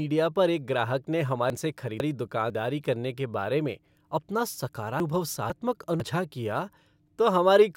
media पर एक ग्राहक ने हमारी दुकान से खरीदारी करने के बारे में अपना सकारात्मक अनुभव साझा किया तो हमारी